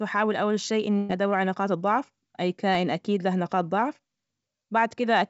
بحاول أول شي إني أدور على علاقات الضعف، أي كائن أكيد له نقاط ضعف، بعد كده،